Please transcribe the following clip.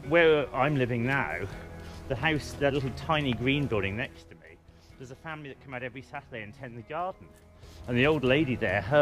where I'm living now, the house, that little tiny green building next to me, there's a family that come out every Saturday and tend the garden. And the old lady there, her